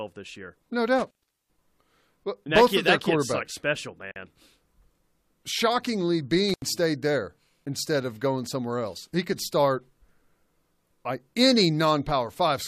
12 this year. No doubt. Well, that both kid, of their that kid's like special, man. Shockingly, Bean stayed there instead of going somewhere else. He could start by any non-power five